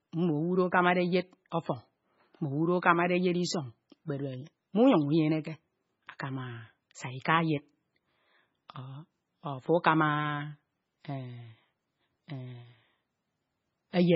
mme owu do ekamade eyed ọfọñ, mme owu do ekamade eyed isọñ mmunyun unyeneke akama saika eyed, o ọfọ akama e e eyed